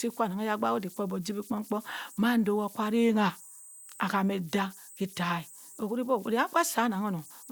aneng agbaak udik kwo buh ujiwe kpong kpong mando akwa arengha ahame edah ita- eh ukiri boh akasi cha anung onung